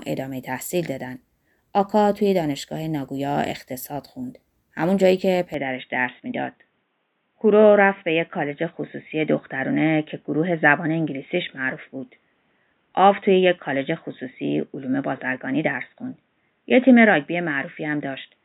ادامه تحصیل دادن. آکا توی دانشگاه ناگویا اقتصاد خوند. همون جایی که پدرش درس میداد. کورو رفت به یک کالج خصوصی دخترونه که گروه زبان انگلیسیش معروف بود. آف توی یک کالج خصوصی علوم بازرگانی درس خوند. یه تیم راگبی معروفی هم داشت.